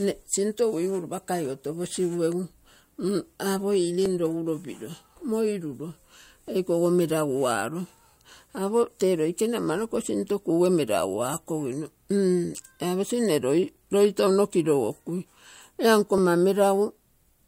sinto uigu lopa kai goto posigu egu apo helling loguro piro moiruro, eikogo meragua ro. apo tee loikene tee ama sinto kuge meragu ako sino aposi mne loi, loi touno kirogokui. ia nkomma melagu